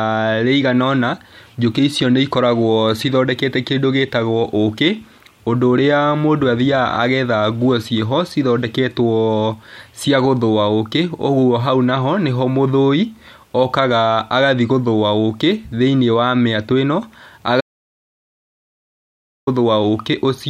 rĩigana ona, njũkĩ icio nĩ ikoragwo cithondekete kĩndũ gĩtagwo ũkĩ. Ũndũ ũrĩa mũndũ athiaga agetha nguo cieho cithondeketwo cia gũthũa ũkĩ. Ũguo hau naho nĩho mũthũũi okaga agathiĩ gũthũũa ũũkĩ thĩini wa mĩatũ ĩno. gũthũũa ũũkĩ ũcio